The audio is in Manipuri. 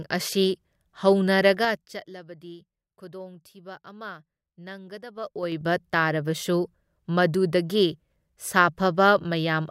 ꯑꯁꯤ ꯍꯧꯅꯔꯒ ꯆꯠꯂꯕꯗꯤ ꯈꯨꯗꯣꯡꯊꯤꯕ ꯑꯃ ꯅꯪꯒꯗꯕ ꯑꯣꯏꯕ ꯇꯥꯔꯕꯁꯨ ꯃꯗꯨꯗꯒꯤ ꯁꯥꯐꯕ ꯃꯌꯥꯝ